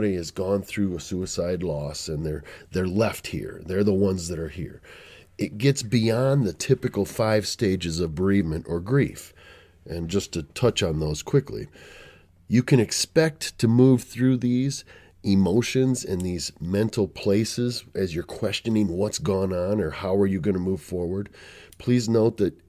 has gone through a suicide loss and they're they're left here, they're the ones that are here. It gets beyond the typical five stages of bereavement or grief. And just to touch on those quickly, you can expect to move through these emotions and these mental places as you're questioning what's gone on or how are you going to move forward. Please note that